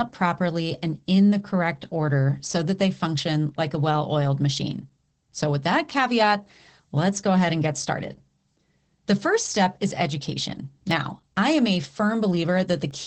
up properly and in the correct order so that they function like a well oiled machine. So, with that caveat, let's go ahead and get started. The first step is education. Now, I am a firm believer that the key